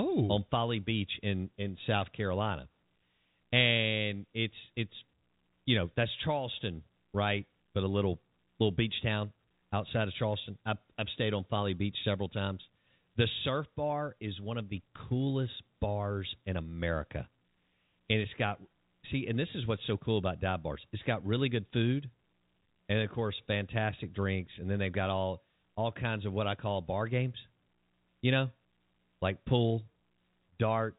Oh, on Folly Beach in in South Carolina, and it's it's you know that's Charleston, right? But a little little beach town outside of Charleston. I've, I've stayed on Folly Beach several times. The Surf Bar is one of the coolest bars in America, and it's got see, and this is what's so cool about dive bars. It's got really good food, and of course, fantastic drinks, and then they've got all all kinds of what I call bar games. You know, like pool, darts,